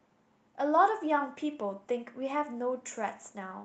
a lot of young people think we have no threats now